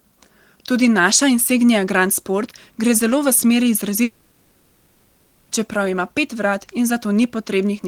Tudi naša insignia grand sport gre zelo v smeri izrazito čeprav ima pet vrat in zato ni potrebnih